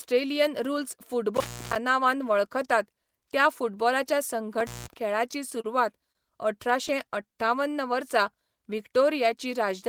Australian rules football नांवान वळखतात त्या फुटबॉलाच्या संघटीत खेळाची सुरवात अठराशें अठ्ठावन वर्सा व्हिक्टोरियाची राजधानी